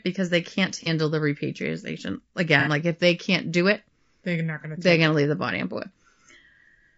because they can't handle the repatriation. Again, like if they can't do it, they're not going to they're going to leave the body on board.